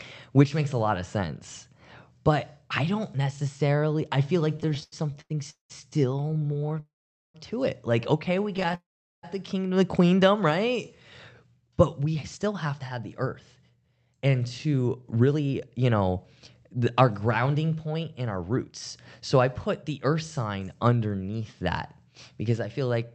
Which makes a lot of sense. But I don't necessarily I feel like there's something still more to it. Like, okay, we got the kingdom, the queendom, right? But we still have to have the earth. And to really, you know, the, our grounding point and our roots. So I put the earth sign underneath that because I feel like